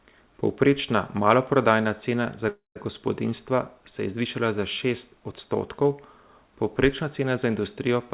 Povprečna maloprodajna cena za gospodinjstva se je zvišala za šest odstotkov, povprečna cena za industrijo